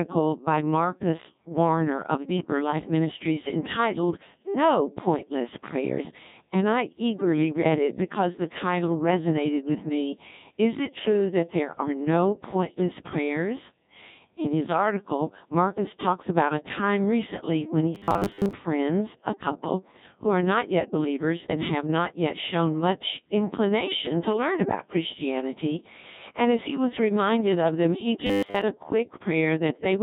article by Marcus Warner of Deeper Life Ministries entitled No Pointless Prayers, and I eagerly read it because the title resonated with me. Is it true that there are no pointless prayers? In his article, Marcus talks about a time recently when he thought of some friends, a couple, who are not yet believers and have not yet shown much inclination to learn about Christianity. And as he was reminded of them, he just said a quick prayer that they